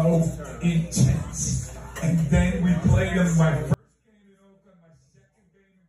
so intense. And then we played them my